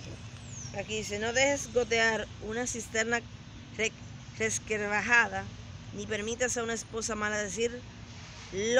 Aquí dice, no dejes gotear una cisterna resquebrajada ni permitas a una esposa mala decir lo